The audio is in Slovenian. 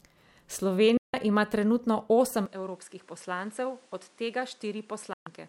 Slovenija ima trenutno osem evropskih poslancev, od tega štiri poslanke.